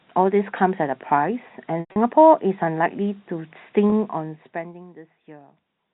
all this comes at a price and Singapore is unlikely to stint on spending this year